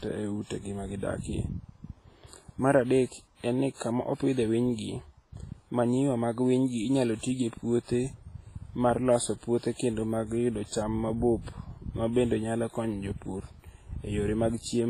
e utegi magidakie, maradek en ni kama opithe winygi manyiwa mag winygi inyalo ti godo e puothe mar loso puothe kendo mag yugo cham mabup ma bende nyalo konyo jopur e yore mag chiemo